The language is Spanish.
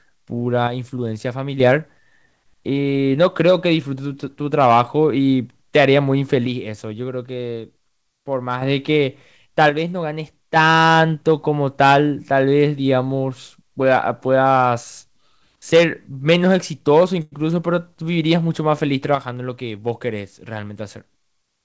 Pura influencia familiar. Y no creo que disfrutes tu, tu- tu trabajo y te haría muy infeliz eso. Yo creo que por más de que tal vez no ganes tanto como tal, tal vez, digamos, pueda- puedas ser menos exitoso incluso, pero tú vivirías mucho más feliz trabajando en lo que vos querés realmente hacer.